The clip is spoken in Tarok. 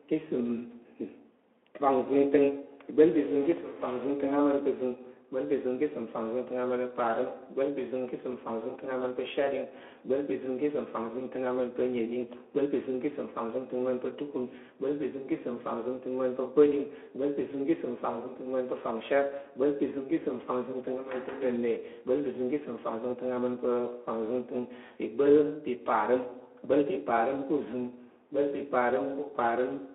ìsəm fangzəngtəng, ìgbá̱l ka̱ ìsəm fangzəngtəng ama̱n pa̱ azəng, ìgbá̱l ka̱ ìsəm fangzəngtəng ama̱n pa̱, apar, ìgbá̱l ka̱ ìsəm fangzəngtəng ama̱n pa̱ ashat, ìgbá̱l ka̱ ìsəm fangzəngtəng ama̱n anəding, ìgbá̱l ka̱ ìsəm fangzəngtəng ama̱n pa̱ atukun, ìgbá̱l ka̱ ìsəm fangzəngtəng ama̱n pa̱ akpa̱ɗing, ìgbá̱l ka̱ ìsəm fangzəngtəng ama̱n pa̱ afangshat, ìgbá̱l ka̱ ìsəm fangzəngtəng ama̱n pa̱ ana̱nnə, ìgbá̱l ka̱ ìsəm fangzəngtəng ama̱n pa̱ afangzəngtəng, ìgbá̱l pa̱ parəm. ìgbá̱l pa̱ parəm ka̱ uzəng, ìgbá̱l pa̱ parəm ka̱ upar,